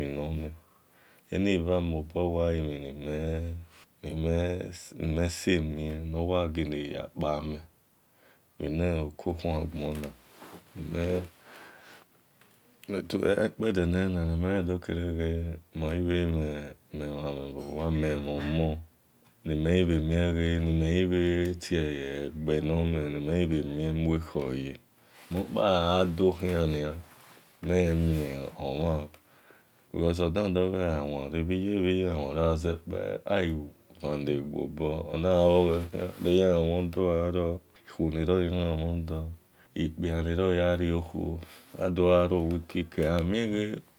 mhin no men ani eva wamobo yi emhin nime-nimi wa mien, nomobor yakpa men ukpedenelena, nia mhen mhon omon bho-owa mhen, mhen amhen ni mhi ghi bhe tio hi egbe nome nimhe ghi bhe mien mue-ekho yi mokpa gha do khian nia ogha because ode dogha ware aghi vale gbe abor onagha luo-gho khian, ikpia ne ro okhiri-okhuo, ikwo niro okho lomhon odo, adogha rowa ikike aghamie gha